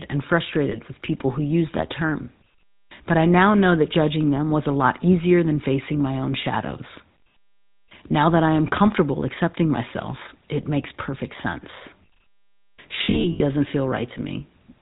and frustrated with people who use that term but I now know that judging them was a lot easier than facing my own shadows. Now that I am comfortable accepting myself, it makes perfect sense. She doesn't feel right to me.